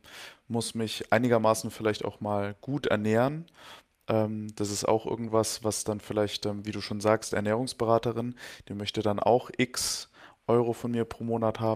muss mich einigermaßen vielleicht auch mal gut ernähren. Ähm, das ist auch irgendwas, was dann vielleicht, ähm, wie du schon sagst, Ernährungsberaterin, die möchte dann auch x Euro von mir pro Monat